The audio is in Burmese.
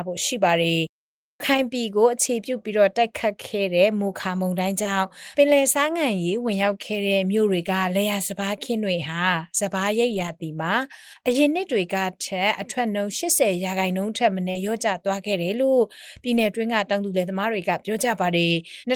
ဖို့ရှိပါတယ်ခိုင်ပြည်ကိုအခြေပြုပြီးတော့တိုက်ခတ်ခဲ့တဲ့မူခါမုန်တိုင်းကြောင့်ပင်လယ်စားငံရေးဝင်ရောက်ခဲ့တဲ့မြို့တွေကလေယာစပားခင်းတွေဟာစပားရိပ်ရာတီမှာအရင်နှစ်တွေကထက်အထွက်နှုန်း80ရာခိုင်နှုန်းထက်မနည်းလျော့ကျသွားခဲ့တယ်လို့ပြည်내တွင်းကတောင်သူလယ်သမားတွေကပြောကြပါတယ်